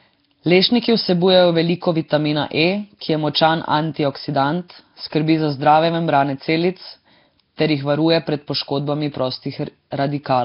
Lešniki vsebujejo veliko vitamina E, ki je močan antioksidant, skrbi za zdrave membrane celic ter jih varuje pred poškodbami prostih radikalov.